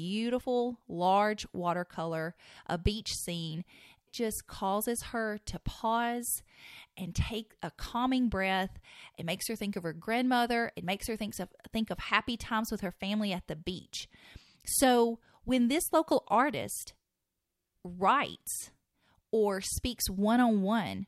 beautiful large watercolor, a beach scene, just causes her to pause and take a calming breath. It makes her think of her grandmother. It makes her think of think of happy times with her family at the beach. So when this local artist writes or speaks one-on-one